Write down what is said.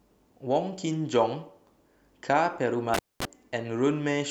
Wong Kin Jong Ka Perumal and Runme